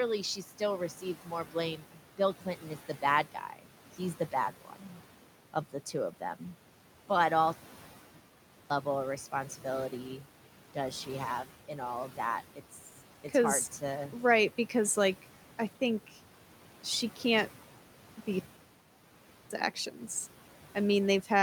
she still received more blame. Bill Clinton is the bad guy. He's the bad one of the two of them. But level of responsibility does she have in all of that? It's it's hard to right because like I think she can't be actions. I mean, they've